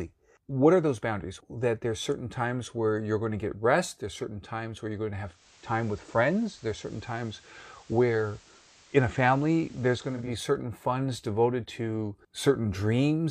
What are those boundaries? That there's certain times where you're going to get rest, there's certain times where you're going to have time with friends, there's certain times where in a family, there's going to be certain funds devoted to certain dreams